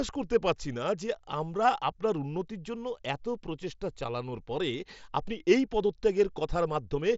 করতে পারছি না যে আমরা আপনার উন্নতির জন্য এত প্রচেষ্টা চালানোর পরে আপনি এই পদত্যাগের কথার মাধ্যমে